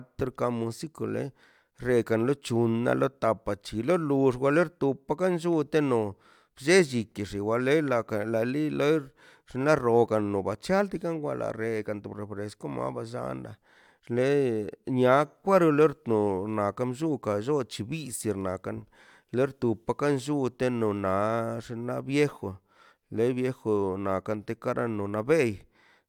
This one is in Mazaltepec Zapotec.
mater kano sito ḻe re kano ḻechuna la tapaꞌ chilo loxba ler tobpkaꞌ nllu teno blle shi ki dii xiwaꞌ ḻe lakan la li ḻer xnaꞌ xokan noba chaltekan wala rekan tob refresco ma ballanda xle nia kwaro ḻor no na ka llunkaꞌ shoc̱hi biz serna kan lor to pakan llun teno naa xunaꞌ viejo le viejo naꞌ kanteꞌkaran no bei